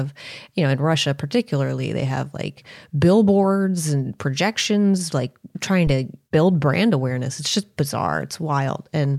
you know, in Russia particularly, they have like billboards and projections like trying to build brand awareness. It's just bizarre. It's wild. And